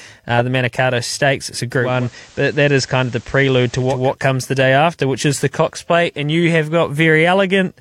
Uh, the Manikato Stakes, it's a Group One, but that is kind of the prelude to what comes the day after, which is the Cox Plate. And you have got very elegant.